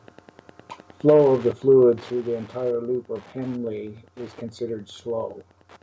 Flow of the fluid through the entire loop of Henle is considered slow.